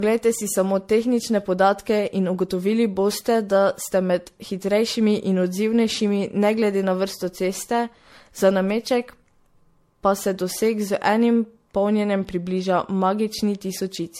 Poglejte si samo tehnične podatke in ugotovili boste, da ste med hitrejšimi in odzivnejšimi ne glede na vrsto ceste, za nameček pa se doseg z enim polnjenjem približa magični tisočici.